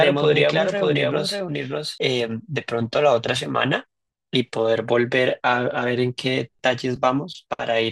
tenemos muy claro. Podríamos reunirnos eh, de pronto la otra semana y poder volver a, a ver en qué detalles vamos para ir